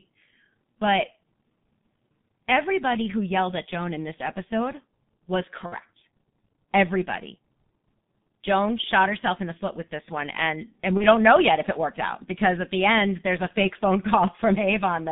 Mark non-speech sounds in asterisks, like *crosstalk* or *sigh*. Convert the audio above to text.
But Everybody who yelled at Joan in this episode was correct. Everybody. Joan shot herself in the foot with this one and and don't know yet if it worked out because at the end there's a fake phone *laughs* call from Avon